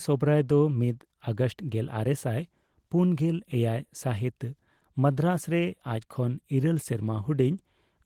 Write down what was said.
ᱳᱵᱮᱨᱟᱭ ᱫᱚ ᱢᱤᱫ ᱟᱜᱚᱥᱴ ᱜᱮᱞᱟᱨᱮᱥᱟᱭ ᱯᱩᱱ ᱜᱮᱞ ᱮᱭᱟᱭ ᱥᱟᱦᱤᱛ ᱢᱟᱫᱽᱫᱨᱟᱥ ᱨᱮ ᱟᱡ ᱠᱷᱚᱱ ᱤᱨᱟᱹᱞ ᱥᱮᱨᱢᱟ ᱦᱩᱰᱤᱧ